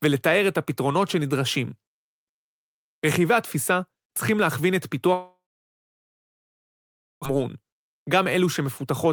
ולתאר את הפתרונות שנדרשים. רכיבי התפיסה צריכים להכווין את פיתוח התמרון, גם אלו שמפותחות